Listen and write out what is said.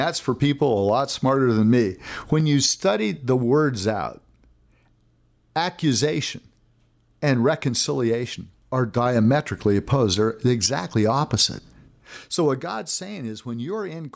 that's for people a lot smarter than me, when you study the words out, accusation and reconciliation are diametrically opposed. They're exactly opposite. So, what God's saying is when you're in